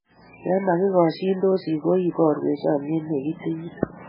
Ya makikashindosi ko ibarwech chamiet ne kitinye